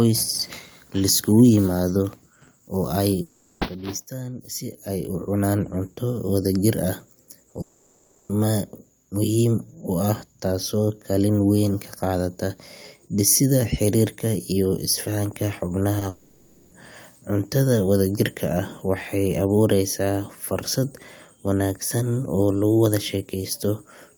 qoys lisku gu yimado oo ay fadhiistaan si ay u cunaan cunto wada jir ah aad muhiim u ah taasoo kaalin weyn ka qaadata dhisidda xiriirka iyo isfahanka xubnaha cuntada wada jirka ah waxay abuureysaa fursad wanaagsan oo lagu wada sheekaysto